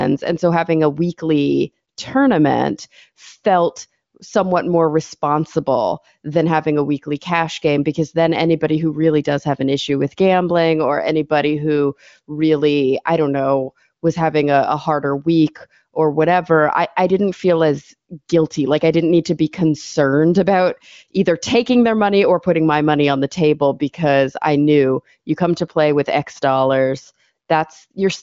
and so having a weekly tournament felt somewhat more responsible than having a weekly cash game because then anybody who really does have an issue with gambling or anybody who really, I don't know, was having a, a harder week or whatever, I, I didn't feel as guilty. Like I didn't need to be concerned about either taking their money or putting my money on the table because I knew you come to play with X dollars that's your